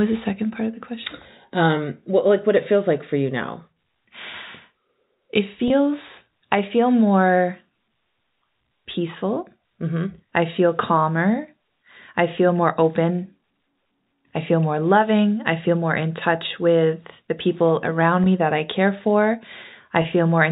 was the second part of the question? Um, what like what it feels like for you now? It feels I feel more peaceful. Mm-hmm. I feel calmer. I feel more open. I feel more loving. I feel more in touch with the people around me that I care for. I feel more in